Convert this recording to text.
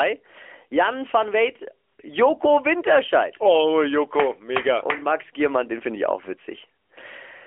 Jan van Weyt, Joko Winterscheid. Oh, Joko, mega. Und Max Giermann, den finde ich auch witzig.